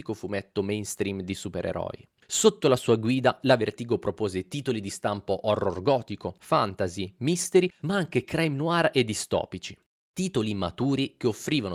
fumetto mainstream di supereroi. Sotto la sua guida la Vertigo propose titoli di stampo horror gotico, fantasy, mystery, ma anche crime noir e distopici. Titoli maturi che offrivano